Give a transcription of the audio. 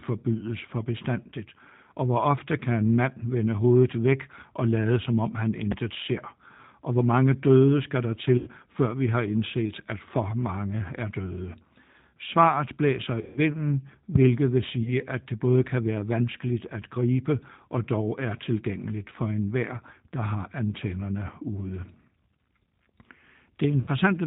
forbydes for bestandigt, og hvor ofte kan en mand vende hovedet væk og lade, som om han intet ser, og hvor mange døde skal der til, før vi har indset, at for mange er døde. Svaret blæser vinden, hvilket vil sige, at det både kan være vanskeligt at gribe og dog er tilgængeligt for enhver, der har antennerne ude. Det interessante